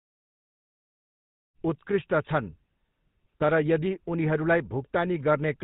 लाभांश भुक्तानीहरू उत्कृष्ट छन्, तर यदि उनीहरूलाई भुक्तानी गर्ने